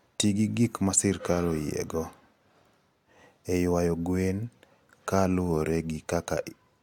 Ti gi gik ma sirkal oyiego (mag nego kute kod mag nego kute) e ywayo gwen ka luwore gi kaka